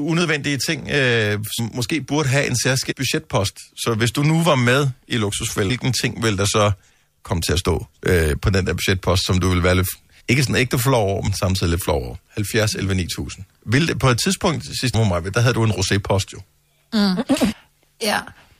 unødvendige ting, øh, som måske burde have en særskilt budgetpost. Så hvis du nu var med i luksusfælden, hvilken ting vil der så komme til at stå øh, på den der budgetpost, som du vil være lidt, ikke sådan ægte flov over, men samtidig lidt flov over? 70, 11, 9000. Vil det, på et tidspunkt sidste sommer, Maja, der havde du en rosé-post jo. Mm. Ja,